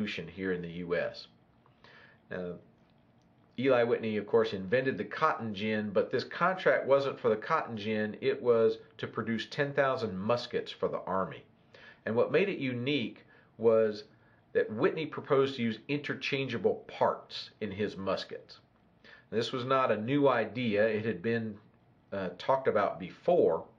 here in the U.S. Now, Eli Whitney, of course, invented the cotton gin, but this contract wasn't for the cotton gin, it was to produce 10,000 muskets for the Army. And what made it unique was that Whitney proposed to use interchangeable parts in his muskets. This was not a new idea, it had been uh, talked about before,